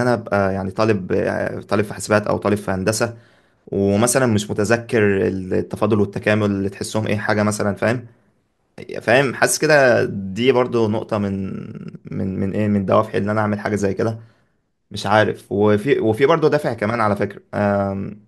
انا ابقى يعني طالب آه، طالب في حاسبات او طالب في هندسه ومثلا مش متذكر التفاضل والتكامل اللي تحسهم ايه حاجه مثلا فاهم فاهم حاسس كده دي برضو نقطه من من من ايه من دوافعي ان انا اعمل حاجه زي كده مش عارف وفي وفي برضو دافع كمان على فكره آم،